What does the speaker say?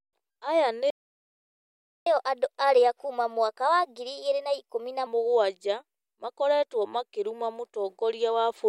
Aya nũũo andũ arĩa kuuma mwaka wa ngiri igĩrĩ na ikũmi na mũgwanja makoretwo makĩruma mũtongoria wa